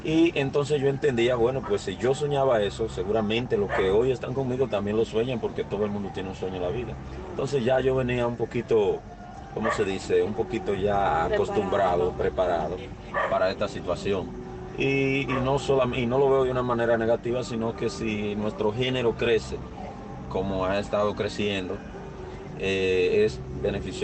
Y entonces yo entendía, bueno, pues si yo soñaba eso, seguramente los que hoy están conmigo también lo sueñan porque todo el mundo tiene un sueño en la vida. Entonces ya yo venía un poquito, ¿cómo se dice? Un poquito ya acostumbrado, preparado para esta situación. Y, no solamente, no lo veo de una manera negativa, sino que si nuestro género crece, como ha estado creciendo, eh, es beneficioso